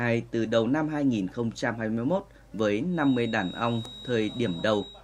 khai từ đầu năm 2021 với 50 đàn ong thời điểm đầu.